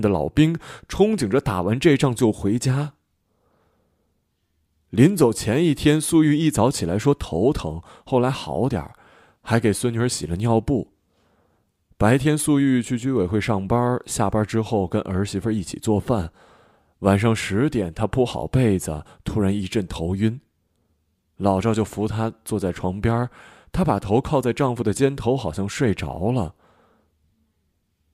的老兵，憧憬着打完这仗就回家。临走前一天，素玉一早起来说头疼，后来好点儿，还给孙女儿洗了尿布。白天素玉去居委会上班，下班之后跟儿媳妇一起做饭。晚上十点，她铺好被子，突然一阵头晕，老赵就扶她坐在床边，她把头靠在丈夫的肩头，好像睡着了，